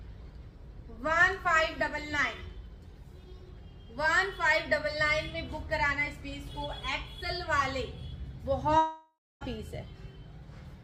one five double nine one five double nine में book कराना इस पीस को एक्सल वाले बहुत पीस है